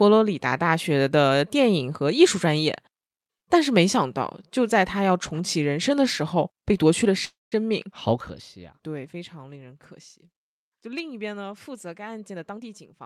佛罗里达大学的电影和艺术专业。但是没想到，就在他要重启人生的时候，被夺去了生命。好可惜啊！对，非常令人可惜。就另一边呢，负责该案件的当地警方，